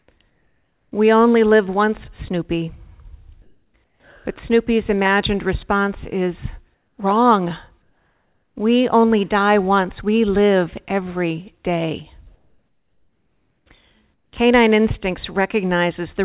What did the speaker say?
We only live once, Snoopy. But Snoopy's imagined response is Wrong. We only die once, we live every day. Canine Instincts recognizes the